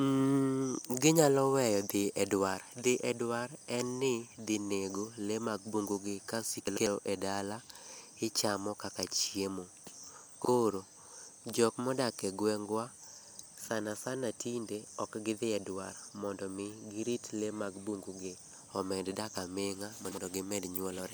Mm ginyalo weyo dhi edwar. Dhi edwar en ni dhi nego lee mag bungugi kasto ikelo edala, ichamo kaka chiemo. Koro jok modak egweng'wa sana sana tinde ok gidhi edwar mondo mi girit lee mag bungu gi omed dak aming'a mondo gimed nyuolore.